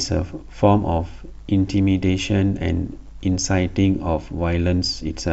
A form of intimidation and inciting of violence itself